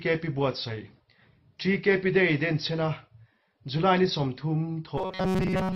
kp buat sai jkp de den chena julai ni som thum tho tan niya